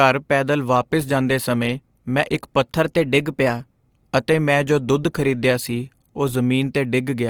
ਘਰ ਪੈਦਲ ਵਾਪਿਸ ਜਾਂਦੇ ਸਮੇਂ, ਮੈਂ ਇੱਕ ਪੱਥਰ 'ਤੇ ਡਿੱਗ ਪਿਆ, ਅਤੇ ਮੈਂ ਜੋ ਦੁੱਧ ਖ਼ਰੀਦਿਆ ਸੀ ਉਹ ਜ਼ਮੀਨ 'ਤੇ ਡਿੱਗ ਗਿਆ।